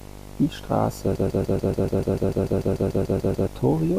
Diese Straße Territorium